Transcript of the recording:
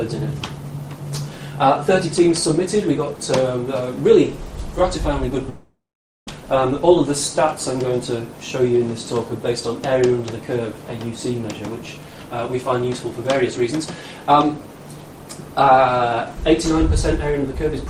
in it? Uh, Thirty teams submitted. We got um, uh, really gratifyingly good um, all of the stats I'm going to show you in this talk are based on area under the curve AUC measure, which uh, we find useful for various reasons. 89% um, uh, area under the curve is